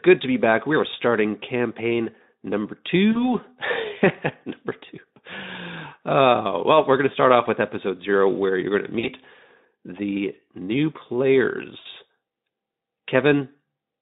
good to be back. We are starting campaign number two. number two. Uh, well, we're going to start off with episode zero, where you're going to meet the new players Kevin,